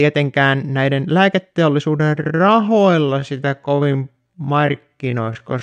tietenkään näiden lääketeollisuuden rahoilla sitä kovin markkinoisi,